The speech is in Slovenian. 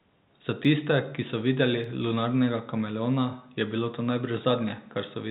Za tiste, ki so videli lunarnega kameleona, je bilo to najbrž zadnje, kar so